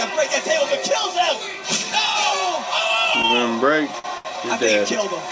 gonna break that table, but kills him! No! Oh! You're gonna break. You're I dead. think he killed him.